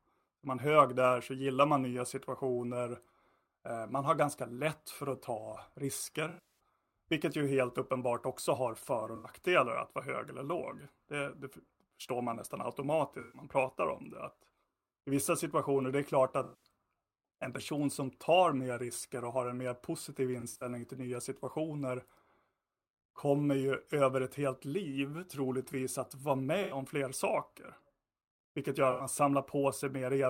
Är man hög där så gillar man nya situationer. Eh, man har ganska lätt för att ta risker. Vilket ju helt uppenbart också har för och nackdelar att vara hög eller låg. Det, det förstår man nästan automatiskt man pratar om det. Att I vissa situationer, det är klart att en person som tar mer risker och har en mer positiv inställning till nya situationer kommer ju över ett helt liv troligtvis att vara med om fler saker. Vilket gör samlar på sig mer